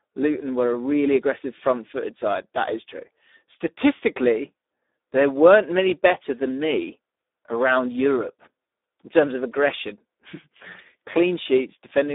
Luton were a really aggressive front footed side. That is true. Statistically, there weren't many better than me around Europe in terms of aggression. clean sheets, defending